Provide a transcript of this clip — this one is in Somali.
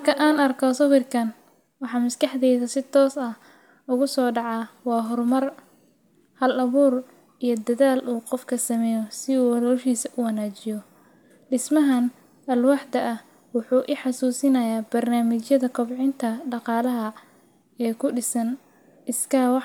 Marka aan arko sawirkan, waxa maskaxdayda si toos ah ugu soo dhaca waa horumar, hal-abuur iyo dadaal uu qofka sameeyay si uu noloshiisa u wanaajiyo. Dhismahan alwaaxda ah wuxuu i xasuusinayaa barnaamijyada kobcinta dhaqaalaha ee ku dhisan iskaa wax